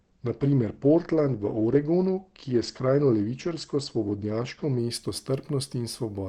Na primer v Portland v Oregonu, ki je skrajno levičarsko, svobodnjaško mesto strpnosti in svobode.